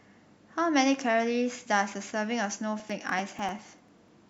how many calories does a serving of Snowflake Ice have